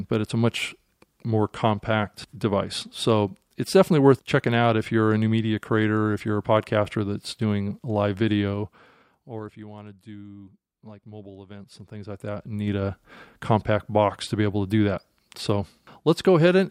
but it's a much more compact device. So it's definitely worth checking out if you're a new media creator, if you're a podcaster that's doing live video, or if you want to do like mobile events and things like that and need a compact box to be able to do that. So let's go ahead and,